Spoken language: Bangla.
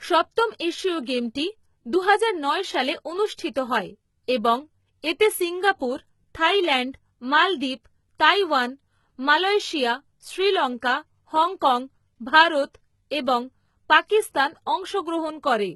সপ্তম এশীয় গেমটি দুহাজার নয় সালে অনুষ্ঠিত হয় এবং এতে সিঙ্গাপুর, থাইল্যাণ্ড, মলদ্বীপ, Taiwan, Malaysia, Sri Lanka, Hong Kong, Bharat এবং পাকিস্তান অংশগ্রহণ করে।